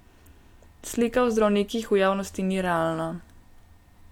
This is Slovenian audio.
Slika o zdravnikih v javnosti ni realna.